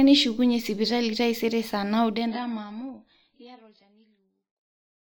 nishukunye sipitali taisere saa naudo endama amu iyata olchani liwok